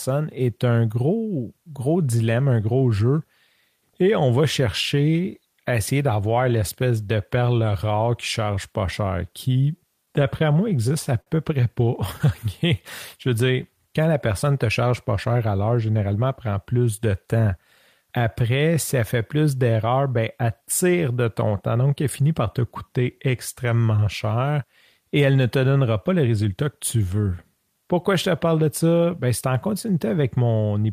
personne est un gros, gros dilemme, un gros jeu. Et on va chercher à essayer d'avoir l'espèce de perle rare qui charge pas cher, qui, d'après moi, existe à peu près pas. Je veux dire, quand la personne te charge pas cher à l'heure, généralement, elle prend plus de temps. Après, si elle fait plus d'erreurs, ben, elle tire de ton temps. Donc, elle finit par te coûter extrêmement cher et elle ne te donnera pas le résultat que tu veux. Pourquoi je te parle de ça? Ben, c'est en continuité avec mon